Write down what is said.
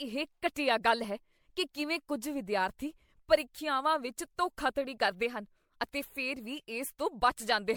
ਇਹ ਘਟੀਆ ਗੱਲ ਹੈ ਕੀ ਕਿਵੇਂ ਕੁੱਝ ਵਿਦਿਆਰਥੀ ਪ੍ਰੀਖਿਆਵਾਂ ਵਿੱਚ ਧੋਖਾਧੜੀ ਕਰਦੇ ਹਨ ਅਤੇ ਫਿਰ ਵੀ ਇਸ ਤੋਂ ਬਚ ਜਾਂਦੇ